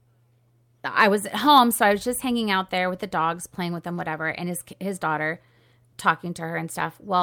I was at home, so I was just hanging out there with the dogs, playing with them, whatever, and his his daughter, talking to her and stuff. Well,